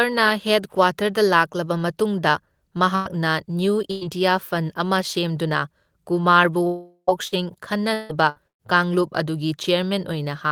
ꯍꯦꯗꯀ꯭ꯋꯥꯇꯔꯗ ꯂꯥꯛꯂꯕ ꯃꯇꯨꯡꯗ, ꯃꯍꯥꯛꯅ ꯅꯤꯌꯨ ꯑꯥꯏꯗꯤꯌꯥ ꯐꯟ ꯑꯃ ꯁꯦꯝꯗꯨꯅ ꯀꯨꯃꯥꯔꯕꯨ ꯋꯥꯍꯧꯗꯣꯛꯁꯤꯡ ꯈꯟꯅꯅꯕ ꯀꯥꯡꯂꯨꯞ ꯑꯗꯨꯒꯤ ꯆꯦꯌꯔꯃꯦꯟ ꯑꯣꯏꯅ